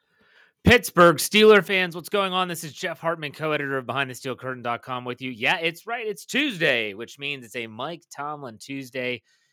Pittsburgh Steeler fans, what's going on? This is Jeff Hartman, co editor of BehindTheSteelCurtain.com, with you. Yeah, it's right. It's Tuesday, which means it's a Mike Tomlin Tuesday.